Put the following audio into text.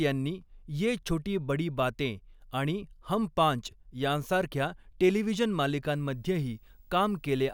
यांनी ये छोटी बड़ी बातें आणि हम पांच यांसारख्या टेलिव्हिजन मालिकांमध्येही काम केले